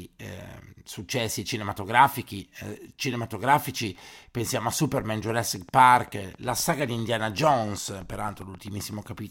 eh, successi cinematografici, eh, cinematografici, pensiamo a Superman, Jurassic Park, la saga di Indiana Jones, peraltro l'ultimissimo capitolo